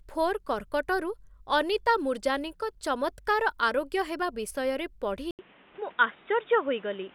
Four କର୍କଟରୁ ଅନିତା ମୂର୍ଜାନୀଙ୍କ ଚମତ୍କାର ଆରୋଗ୍ୟ ହେବା ବିଷୟରେ ପଢ଼ି ମୁଁ ଆଶ୍ଚର୍ଯ୍ୟ ହୋଇଗଲି।